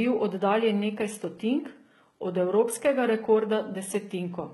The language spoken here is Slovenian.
bil oddaljen nekaj stotink, od evropskega rekorda desetinko.